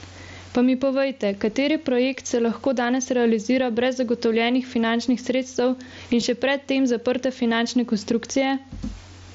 Pa mi povejte, kateri projekt se lahko danes realizira brez zagotovljenih finančnih sredstev in še pred tem zaprte finančne konstrukcije?